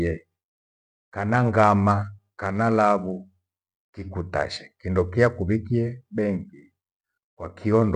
kana ngama, kana lavu kikutashe kindo kia kuvukuwikie benki kwakiondoahe